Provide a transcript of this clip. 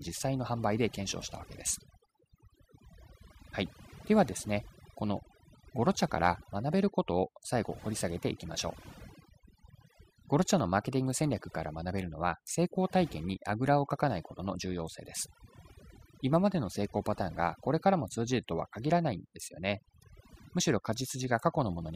実際の販売で検証したわけです。はい。ではですね、このゴロチャから学べることを最後掘り下げていきましょう。ゴロチョのマーケティング戦略から学べるのは、成功体験にあぐらをかかないことの重要性です。今までの成功パターンがこれからも通じるとは限らないんですよね。むしろ果実筋が過去のもの